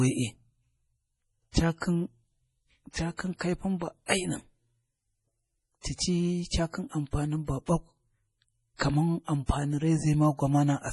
we’e, ca khin, ca khin kaipun ba ainun, cici cakhin anpanin ba ɓak, kaman anpani reʒi ma gwamana'a a